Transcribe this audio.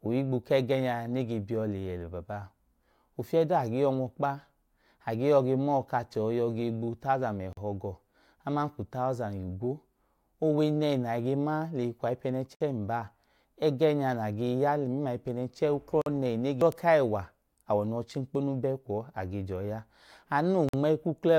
Ohigbu ku ẹgẹẹ nẹ e ge bi yọ i le yẹ lẹ baa baa. A ge yọi nwu ọkpa, a gee mọọ ka achẹ yọi gba utawuzan ẹhọ ga awọ aman ka utawuzan igwo. Owe nẹhi nẹ a ge ma ge lẹ eyi kwu ayipẹnẹnchẹ n baa, ẹgẹẹ na ge ya mẹmla ayipẹnẹnchẹ, uklọ nẹhi nya, uklọ ku ẹwa. awọ noo wẹ ọchẹ enkponu ba ẹyi kwu ọọ, a ge je ọọ ya. Anu nẹ ipu ẹdọ